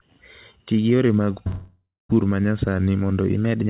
Ti gi yore mag pur ma nyasani mondo imed